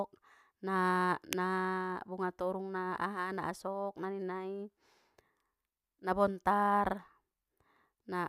na na bunga torung na aha na asok na ninna i na bontar na